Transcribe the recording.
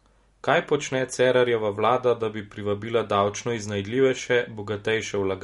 Kaj počne Cerarjeva vlada, da bi privabila davčno iznajdljivejše, bogatejše